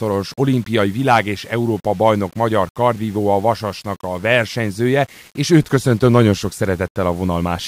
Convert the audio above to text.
olimpiai világ és Európa bajnok magyar kardvívó a Vasasnak a versenyzője, és őt köszöntöm nagyon sok szeretettel a vonal másik